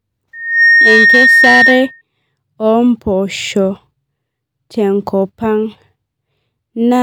enkesare ompoosho tenkop ang.